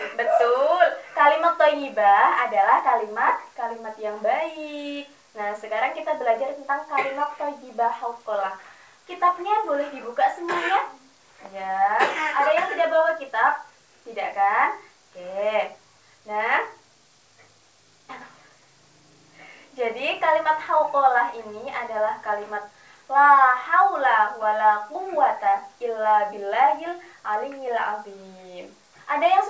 Betul. Kalimat toyibah adalah kalimat kalimat yang baik. Nah, sekarang kita belajar tentang kalimat toyibah haukolah. Kitabnya boleh dibuka semuanya? Ya. Ada yang tidak bawa kitab? Tidak kan? Oke. Nah, jadi kalimat haukolah ini adalah kalimat La haula wala quwwata illa billahil aliyil azim. Ada yang